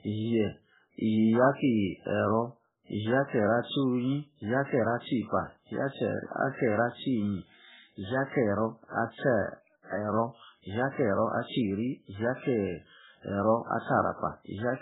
ishie. ishie ake-era ishie ake-ero atsi onyi ishie ake-ero atsi epa. ishie ake-ero atsi enyi ishie ake era atsi ero ishie ake-ero atsi erii ishie ake-ero aatsi arapa. ishie